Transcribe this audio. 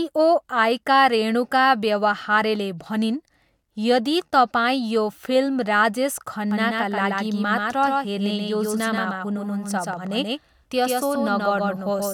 टिओआईका रेणुका व्यवहारेले भनिन्, ''यदि तपाईँ यो फिल्म राजेश खन्नाका लागि मात्र हेर्ने योजनामा हुनुहुन्छ भने, त्यसो नगर्नुहोस्''।